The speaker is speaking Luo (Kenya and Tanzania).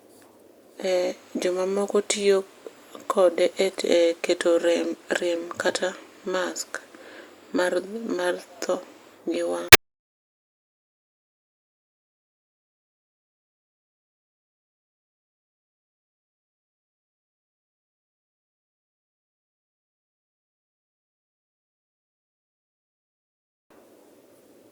Jomamoko tiyo kode e keto rem kata keto mask mar tho gi wang'.